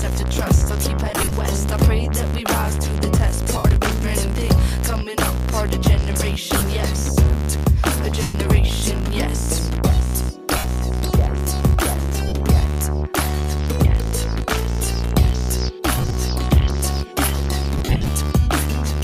have to trust I'll keep heading west I pray that we rise to the test Part of a brand thing Coming up Part of generation Yes A generation